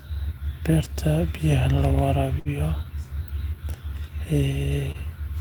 beerta biyaha loo warabiyo